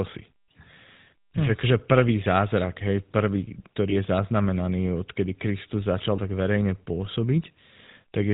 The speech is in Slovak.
čosi. Hm. Že akože prvý zázrak, hej, prvý, ktorý je zaznamenaný, odkedy Kristus začal tak verejne pôsobiť, tak